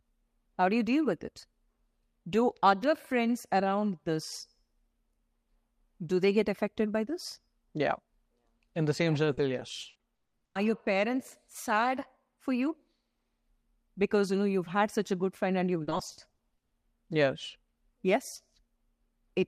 How do you deal with it? Do other friends around this, do they get affected by this? Yeah. In the same circle, yes. Are your parents sad for you? Because, you know, you've had such a good friend and you've lost? Yes. Yes?